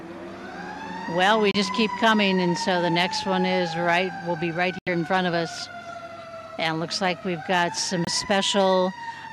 Well, we just keep coming, and so the next one is right. We'll be right here in front of us, and looks like we've got some special